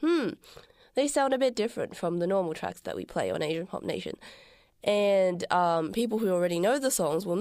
hmm, they sound a bit different from the normal tracks that we play on Asian Pop Nation. And um, people who already know the songs will